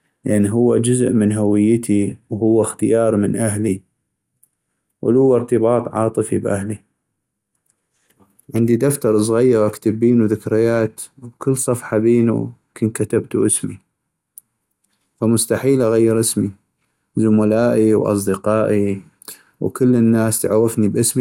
لان هو جزء من هويتي وهو اختيار من اهلي ولوا ارتباط عاطفي بأهلي ، عندي دفتر صغيغ اكتب بينو ذكريات وبكل صفحة بينو كن كتبتو اسمي ، فمستحيل اغير اسمي ، زملائي واصدقائي وكل الناس تعغفني باسمي